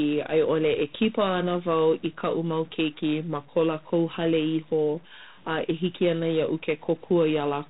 A i ʻole e kipa ana wau i kaʻu mau keiki ma ko lākou hale iho. A e hiki ana iaʻu ke kōkua iā